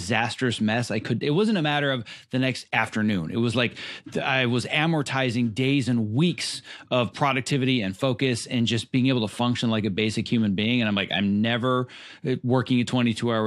disastrous mess. I could, it wasn't a matter of the next afternoon. It was like I was amortizing days and weeks of productivity and focus and just being able to function like a basic human being. And I'm like, I'm never uh, working a 22 hour